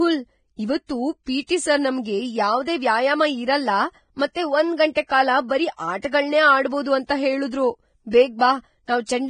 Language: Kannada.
ಇವತ್ತು ಪಿ.ಟಿ. ಸರ್ ನಮ್ಗೆ ಯಾವ್ದೇ ವ್ಯಾಯಾಮ ಇರಲ್ಲ ಮತ್ತೆ ಒಂದು ಗಂಟೆ ಕಾಲ ಬರೀ ಆಟಗಳ್ನೇ ಆಡ್ಬೋದು ಅಂತ ಹೇಳುದ್ರು! ಬೇಗ್ ಬಾ, ನಾವ್